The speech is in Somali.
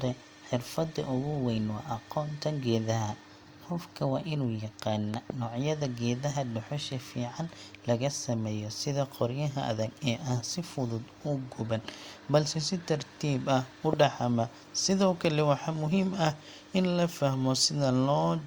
xirfadda ugu weyn waa aqoonta geedaha: qofka waa inuu yaqaannaa noocyada geedaha dhuxusha fiican laga sameeyo sida qoryaha adag ee aan si fudud u guban, balse si tartiib ah u dhaxama. Sidoo kale, waxaa muhiim ah in la fahmo sida loo